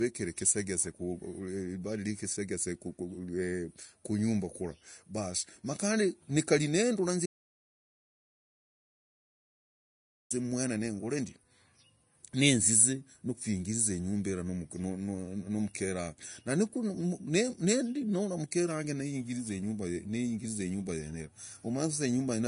kunyumba kura baas makandi kari nindura nzyi inyumbira numkerange na ni nindi umkerange nitingiriza inyumba yenira umanye sasa inyumba yenira